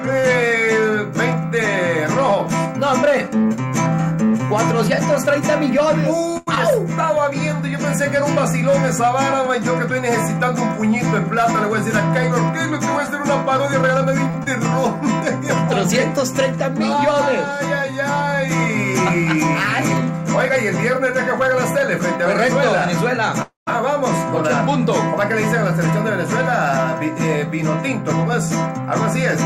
20 rojos. No, hombre. 430 millones. Uy, estaba viendo. Yo pensé que era un vacilón esa vara, Y Yo que estoy necesitando un puñito de plata. Le voy a decir a que Keylor, te voy a hacer una parodia. Regálame 20 rojos. 430 millones. ay, ay. ay. Y El viernes ya que juega las tele frente a Correcto, Venezuela. Ah, vamos. Ocho el punto? ¿Cómo qué que le dicen a la selección de Venezuela? Eh, vino tinto, ¿cómo es? Algo así es,